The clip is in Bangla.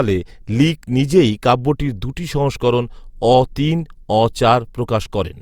সালে লিক নিজেই কাব্যটির দুটি সংস্করণ, অ তিন, অ চার, প্রকাশ করেন